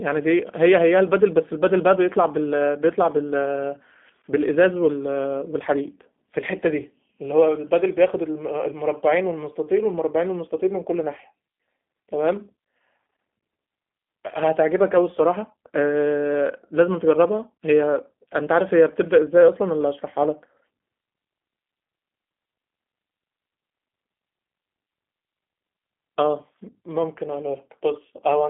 يعني دي هي هي البادل بس البادل بقى بيطلع بال بيطلع بال بالازاز وال والحديد في الحته دي اللي هو البادل بياخد الم- المربعين والمستطيل والمربعين والمستطيل من كل ناحيه تمام هتعجبك قوي الصراحه آه... لازم تجربها هي انت عارف هي بتبدا ازاي اصلا اللي هشرحها لك اه ممكن اقولها لك بص او